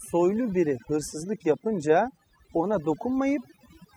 soylu biri hırsızlık yapınca ona dokunmayıp